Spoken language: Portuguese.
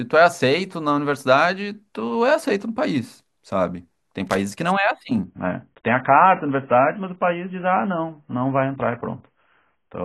tu é aceito na universidade, tu é aceito no país, sabe? Tem países que não é assim, né? Tu tem a carta da universidade, mas o país diz, ah, não, não vai entrar e pronto.